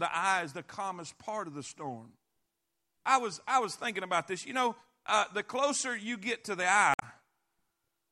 the eye is the calmest part of the storm. I was, I was thinking about this. You know, uh, the closer you get to the eye,